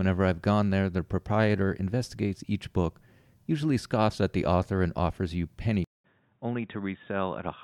Whenever I've gone there, the proprietor investigates each book usually scoffs at the author and offers you pennies, only to resell at a